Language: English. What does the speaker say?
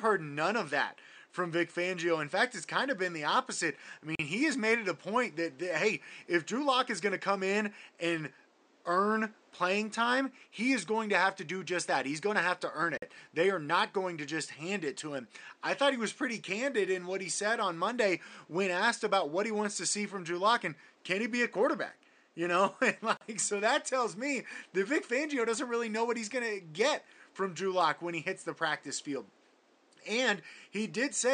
heard none of that from Vic Fangio. In fact, it's kind of been the opposite. I mean, he has made it a point that, that hey, if Drew Lock is going to come in and earn playing time, he is going to have to do just that. He's going to have to earn it. They are not going to just hand it to him. I thought he was pretty candid in what he said on Monday when asked about what he wants to see from Drew Lock and can he be a quarterback? You know, and like so that tells me that Vic Fangio doesn't really know what he's going to get from Drew Lock when he hits the practice field. And he did say,